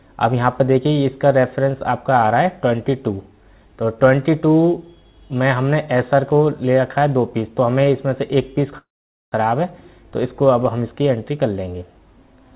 अब यहाँ पर देखिए इसका रेफरेंस आपका आ रहा है ट्वेंटी टू तो ट्वेंटी टू में हमने एसर को ले रखा है दो पीस तो हमें इसमें से एक पीस ख़राब है तो इसको अब हम इसकी एंट्री कर लेंगे